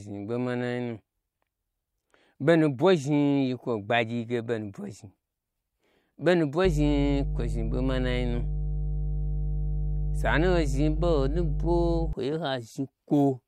zhni ɓo ma nainu ɓo nu ɓwo zhni yi yi kwo n gabgyi ge ɓonu ɓwo zhin, ɓo nu ɓwo zhni kwo zhni ɓo manai nu. Sanu ho zhni ɓo ho nuɓo hoye hazhni kwo